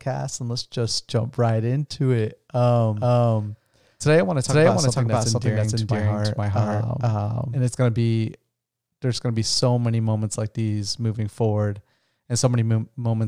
Podcast, and let's just jump right into it. Um, today, I want to talk about something that's endearing to my heart, um, and it's going to be there's going to be so many moments like these moving forward, and so many mo- moments